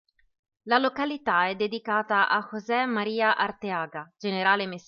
La località è dedicata a José María Arteaga, generale